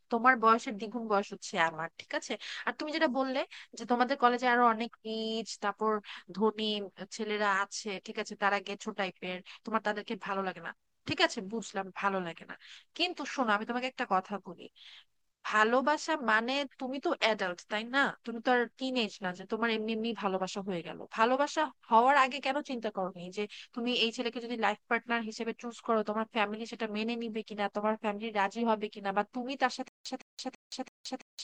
তোমার বয়সের দ্বিগুণ বয়স হচ্ছে আমার ঠিক আছে আর তুমি যেটা বললে যে তোমাদের কলেজে আরো অনেক রিচ তারপর ধনী ছেলেরা আছে ঠিক আছে তারা গেছো টাইপের তোমার তাদেরকে ভালো লাগে না ঠিক আছে বুঝলাম ভালো লাগে না কিন্তু শোনো আমি তোমাকে একটা কথা বলি ভালোবাসা মানে তুমি তো অ্যাডাল্ট তাই না তুমি তো আর টিন এজ না যে তোমার এমনি এমনি ভালোবাসা হয়ে গেল ভালোবাসা হওয়ার আগে কেন চিন্তা করোনি যে তুমি এই ছেলেকে যদি লাইফ পার্টনার হিসেবে চুজ করো তোমার ফ্যামিলি সেটা মেনে নিবে কিনা তোমার ফ্যামিলি রাজি হবে কিনা বা তুমি তার সাথে